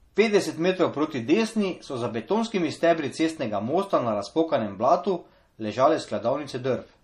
Petdeset metrov proti desni so za betonskimi stebri cestnega mosta na razpokanem blatu ležale skladovnice drv.